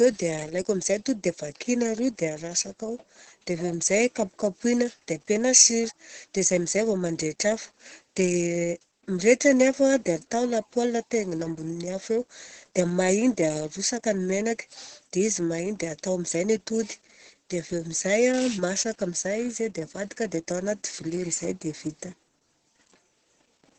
eo. Dia alaiko amizay ny atody dia vakiana roy, dia alatsako ao. Dia avy eo amizay kapokapohina, dia apiana sira. Dia zay amizay vao mandrehitra afo. Dia mirehitra ny afo dia atao lapoaly atengina ambon'ny afo eo. Dia may dia arotsaka ny menaka dia izy may igny dia arotsaka ny atody. Dia avy eo amizay masaka amizay izy an, dia avadika dia atao agnaty vilia amizay. Dia vita.